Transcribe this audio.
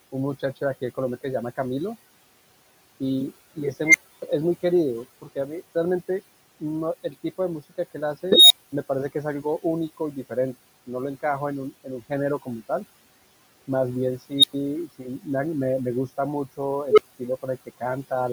un muchacho de aquí de Colombia que se llama Camilo, Y, y este es muy querido, porque a mí realmente no- el tipo de música que él hace me parece que es algo único y diferente. No lo encajo en un, en un género como tal. Más bien sí, sí me, me- me gusta mucho estilo con el que canta,